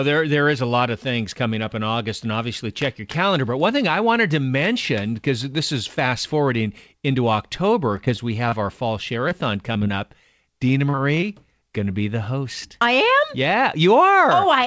there there is a lot of things coming up in August, and obviously check your calendar. But one thing I wanted to mention, because this is fast forwarding into October, because we have our fall shareathon coming up. Dina Marie, going to be the host. I am. Yeah, you are. Oh,